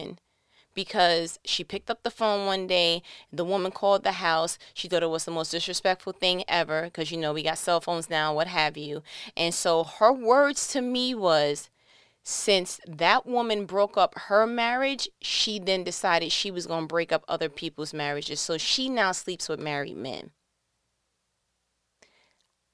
because she picked up the phone one day. The woman called the house. She thought it was the most disrespectful thing ever because, you know, we got cell phones now, what have you. And so her words to me was, since that woman broke up her marriage, she then decided she was going to break up other people's marriages. So she now sleeps with married men.